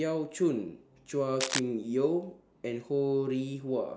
Yau Choon Chua Kim Yeow and Ho Rih Hwa